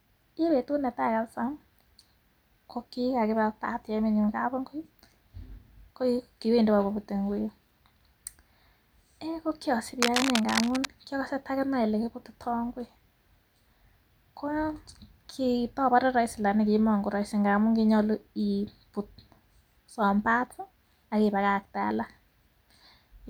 Kibetut netai kabisa ko kikakibe ak batieminyu kapingui, ko kiwendi bikoputei ingwek. Ko kiasibi akine ngamun kia kose taginai olekiputitoi ingwek. Ko kitabore rahisi lakini kimakorahisi ngamun kinyolu iput some parts akipagakte alak.